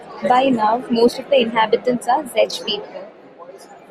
By now, most of the inhabitants are Czech people.